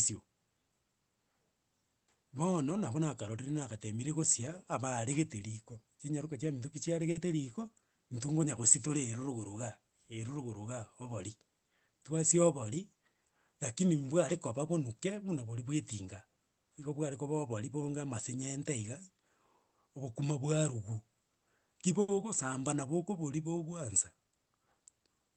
ensio. Bono, nabo nakarorire nagatemire gosia abaaregete riko, chinyaroka chiaminto ki chiaregete riko, intwe nkonya gosia tore eru rogoro iga, eru rogoro igaa obori, twasia obori, rakini mbware koba bonuke buna boria bwa etinga. Igo bware koba obori bonga amasenyente iga, obokima bwarugwa, ki bogosamba nabo okoboria bogwansa,